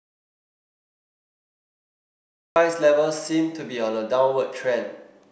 price level seem to be on a downward trend